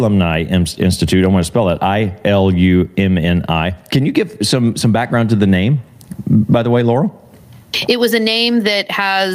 Ilumni Institute. I want to spell it I L U M N I. Can you give some some background to the name, by the way, Laurel? It was a name that has